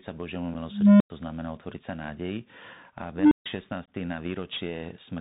sa Božiemu milosrdenstvu znamená otvoriť sa nádeji. A XVI na výročie smrti